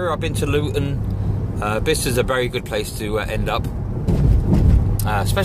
I've been to Luton. Uh, Bicester's a very good place to uh, end up, uh, especially